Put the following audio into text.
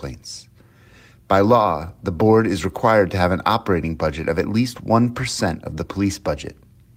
complaints. By law, the board is required to have an operating budget of at least 1% of the police budget.